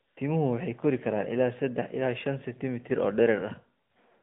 Timuhu waxay kori karaan ilaa sedex ilaa shan centimitar oo dherer ah.